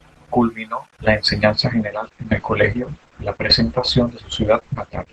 Culminó la enseñanza general en el Colegio La Presentación, de su ciudad natal.